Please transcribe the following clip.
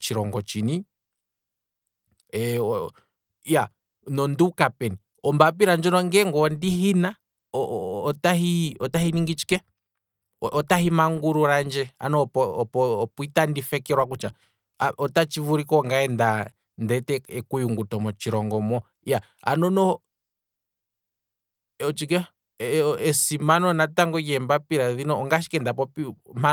kothsilongo tshini, ya na onduuka peni, ombaapila ndjono ngee ondi hina, otahi ningi tshike, otahi mangululandje opo- opo- opo itandi fekelwa kutya otshi vulika ongaye ndeeta ekuyunguto motshilongo mo, iya ano noo, esimano lyeembapila dhino, ongashi ike nda popi mpano